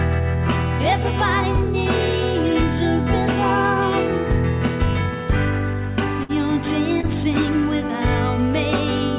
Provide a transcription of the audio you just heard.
Everybody